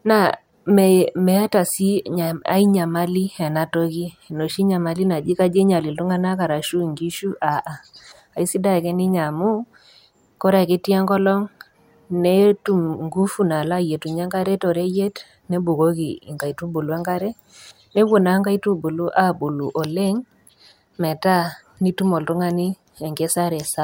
meeta sii ainyamali ena toki enoshi nyamali naji kajo einyal iltung'ana ashu inkishu, aha. Asidai ake ninye amu, ore ake etii enkolong netum inguvu nalo ayietunyie engare toreyiet nebukoki inkaitubulu engare newuo naa inkaitubulu abulu oleng metaa nitum oltung'ani enkesare